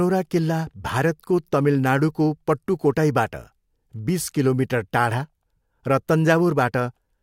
Monera किल्ला भारतको तमिलनाडूको पट्टुक्कोट्टईबाट बिस किलोमिटर टाढा र तन्जावुरबाट